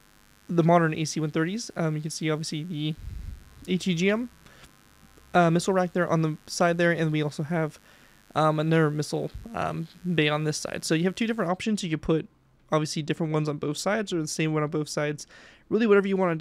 the modern AC-130s. Um, you can see obviously the ATGM uh, missile rack there on the side there, and we also have um, another missile um, bay on this side. So you have two different options. You could put obviously different ones on both sides or the same one on both sides. Really, whatever you want